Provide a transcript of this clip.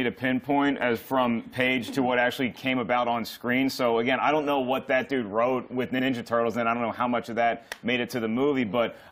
to pinpoint as from page to what actually came about on screen. So again, I don't know what that dude wrote with Ninja Turtles, and I don't know how much of that made it to the movie, but